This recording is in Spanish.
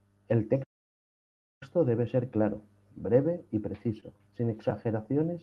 El texto debe ser claro, breve y preciso, sin exageraciones